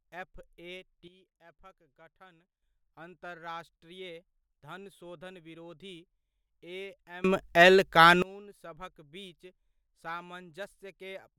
एफ.ए.टी.एफ'क गठन अन्तरराष्ट्रीय धन शोधन विरोधी, ए.एम.एल. कानूनसभक बीच सामञ्जस्यकेँ